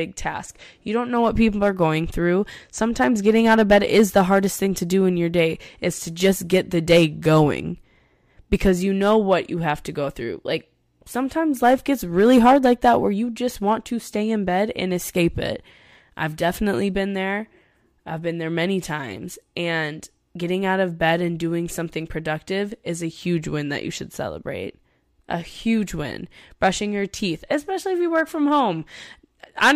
big task. You don't know what people are going through. Sometimes getting out of bed is the hardest thing to do in your day is to just get the day going because you know what you have to go through. Like sometimes life gets really hard like that where you just want to stay in bed and escape it. I've definitely been there. I've been there many times and getting out of bed and doing something productive is a huge win that you should celebrate. A huge win. Brushing your teeth, especially if you work from home. I